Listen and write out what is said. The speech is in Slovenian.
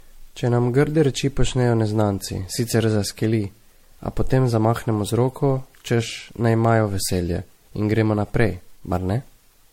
Če nam grde reči počnejo neznanci, sicer zaskeli, a potem zamahnemo z roko, češ naj imajo veselje, in gremo naprej, mar ne?